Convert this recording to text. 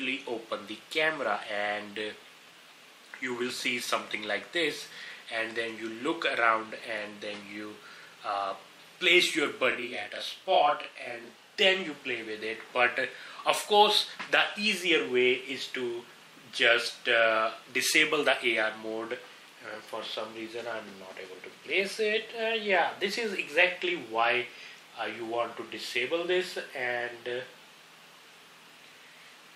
open the camera and uh, you will see something like this and then you look around and then you uh, place your body at a spot and then you play with it but uh, of course the easier way is to just uh, disable the AR mode uh, for some reason I'm not able to place it uh, yeah this is exactly why you want to disable this and